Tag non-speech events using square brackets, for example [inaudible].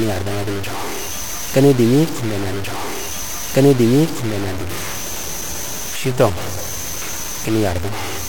nɪ ə rɪgəyɛ nwəkɪnnɪnsʊ [noise] kɛnɛ dɪ mɪ ɪng bɛn ə dɪm [noise] shɪ tɔ kɪnɪ yərɪkən